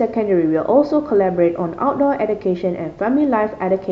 Secondary will also collaborate on outdoor education and family life education